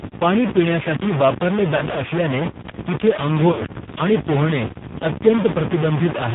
पाणी पिण्यासाठी वापरले जात असल्याने तिथे आंघोळ आणि पोहणे अत्यंत प्रतिबंधित आहे.